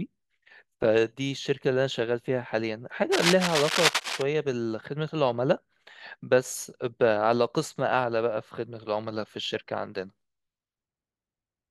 فدي الشركة اللي أنا شغال فيها حاليا حاجة لها علاقة شوية بخدمة العملاء بس ب- على قسم أعلى بقى في خدمة العملاء في الشركة عندنا